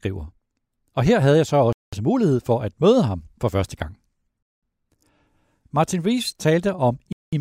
skriver. Og her havde jeg så også mulighed for at møde ham for første gang. Martin Rees talte om